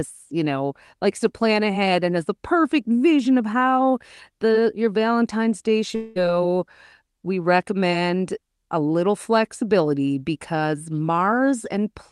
you know, likes to plan ahead and has the perfect vision of how the your Valentine's Day should go, we recommend a little flexibility because Mars and